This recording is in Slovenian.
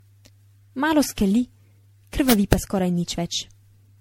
Malo skeli, krvavi pa skoraj nič več.